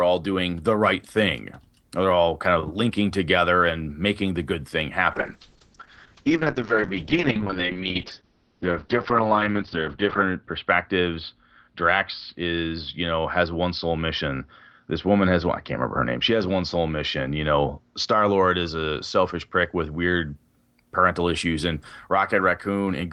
all doing the right thing. They're all kind of linking together and making the good thing happen. Even at the very beginning, when they meet, they have different alignments, they have different perspectives. Drax is, you know, has one sole mission this woman has one, I can't remember her name. She has one sole mission. You know, Star Lord is a selfish prick with weird parental issues, and Rocket Raccoon and